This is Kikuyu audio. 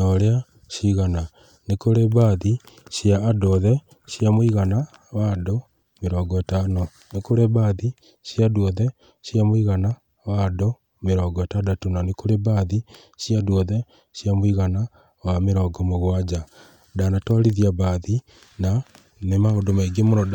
ũrĩa ciigana. Nĩkũrĩ mbathi cia andũ othe, cia mũigana wa andũ mĩrongo ĩtano, nĩkũrĩ mbathi cia andũ othe, cia mũigana wa andũ mĩrongo ĩtandatũ na nĩkurĩ mbathi cia andũ othe cia mũigana wa mĩrongo mũgwanja. Ndanatwarithia mbathi, na nĩ maũndũ maingĩ mũno